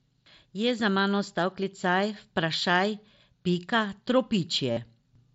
Je za mano ostal klicaj, vprašaj, pika, tropičje?